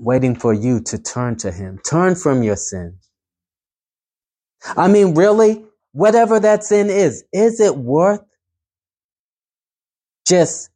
waiting for you to turn to Him. Turn from your sin. I mean, really, whatever that sin is, is it worth just